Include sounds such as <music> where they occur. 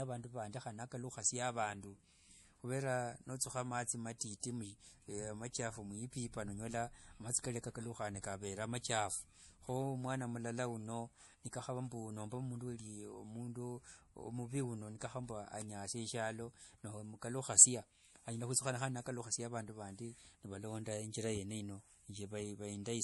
vandu vandi nakalukhasia avandu, khuvera nothukha mathi machafu matitu mwipipa, nonyola mathi karia kakalukhane kavere machafu kho mwana mulala uno, nikakhava mbu nomba <unintelligible> mundu muvi uno, nikakhava mbu anyasia shialo nomukalukhasia anyala khwithukhanira nakalusie vandu vandi nivalonda injira yene ino, <unintelligible> shiva indai ndai